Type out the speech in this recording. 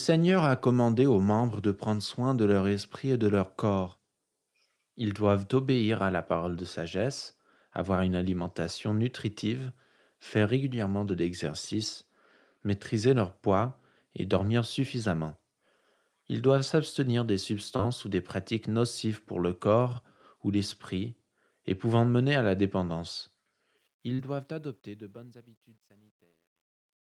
Seigneur a commandé aux membres de prendre soin de leur esprit et de leur corps ils doivent obéir à la parole de sagesse, avoir une alimentation nutritive, faire régulièrement de l'exercice, maîtriser leur poids et dormir suffisamment. Ils doivent s'abstenir des substances ou des pratiques nocives pour le corps ou l'esprit et pouvant mener à la dépendance. Ils doivent adopter de bonnes habitudes sanitaires et d'hygiène